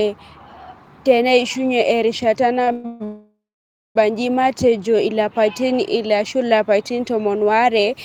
teneishunye erishata nabanji matejo ilapaitin ile ashu ilapaitin tomon woare